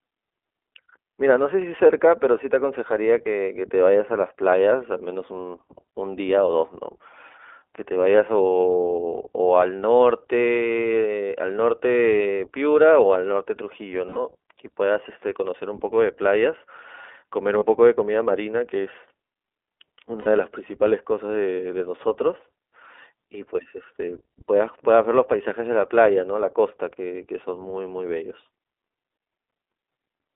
Mira, no sé si cerca, pero sí te aconsejaría que, que te vayas a las playas, al menos un, un día o dos, ¿no? que te vayas o, o al norte, al norte Piura o al norte Trujillo, ¿no? Y puedas este, conocer un poco de playas, comer poco de comida marina, que es una de las principales cosas de, de nosotros, y pues este, puedas, puedas ver los paisajes de la playa, ¿no? La costa, que, que son muy, muy bellos.